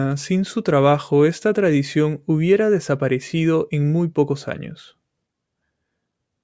sin su trabajo esta tradición hubiera desaparecido en muy pocos años.